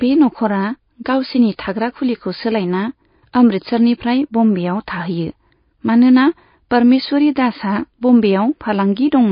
बे नखरा गावसिनि थाग्रा खुलिखौ सोलायना अमृतसरनिफ्राय बम्बेआव थाहैयो, मानोना परमेश्वरी दासहा बम्बेआव फालांगि दंमोन।